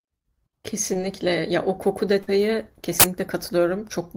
Kesinlikle. Ya o koku detayı kesinlikle katılıyorum. Çok